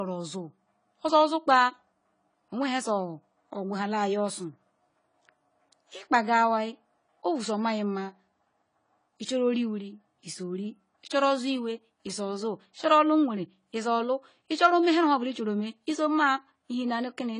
hchoru ozu ozukpa owe-nhe sioyoyelayazu. lkoaqu lusai ovusamamma echoru orwuri isa ori ichoru osu-iwe isuosu ichoru olu nweren izu olu ichoru ome nhe nu nhe obula icgoru me izu omeya lhena nu iziri